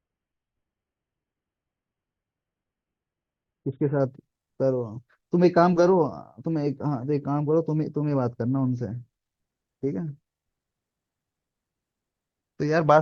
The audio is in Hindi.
किसके साथ करो तुम एक काम करो तुम एक हाँ तो एक काम करो तुम तुम ही बात करना उनसे ठीक है तो यार बात